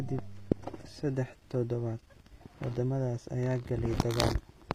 dib saddex toddobaad, waddamadaas ayaa galay dagaal.